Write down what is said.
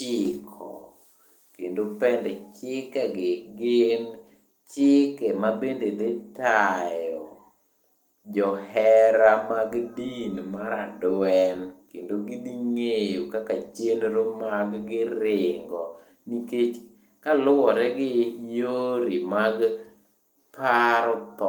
ochiko. Kendo pend chikegi gin chike mabende dhi tayo jo hera mag din mar Adwen. Kendo gidhi ng'eyo kaka chendro mag gi ringo. Nikech kaluwore gi yore mag paro tho